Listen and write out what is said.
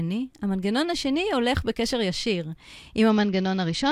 השני? המנגנון השני הולך בקשר ישיר עם המנגנון הראשון,